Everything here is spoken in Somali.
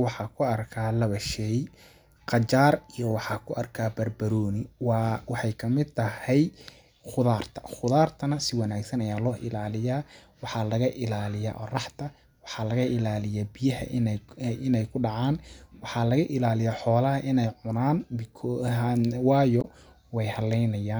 waxaan ku arkaa lawa sheey, qajaar iyo waxaa ku arkaa barbarooni ,waa, waxeey kamid tahay qudaarta ,qudaar ta na si wanaagsan ayaa loo ilaliyaa ,waxaa laga ilaliyaa oraxda ,waxaa laga ilaliyaa biyaha ineey, ineey ku dhacaan ,waxaa laga ilaliyaa xolaha ineey cunaan waayo weey halleey nayaan